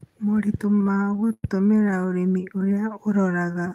Moritũ ma gũtũmĩra ũrĩmi ũrĩa ũroraga